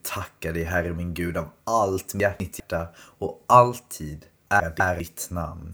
tacka dig, Herre min Gud, av allt mitt hjärta och alltid ära ditt namn.